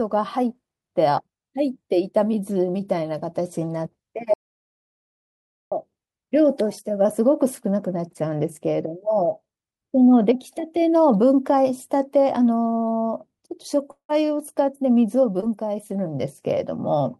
が入って、入っていた水みたいな形になって、の量としてはすごく少なくなっちゃうんですけれども、その出来たての分解したて、あの、ちょっと触を使って水を分解するんですけれども、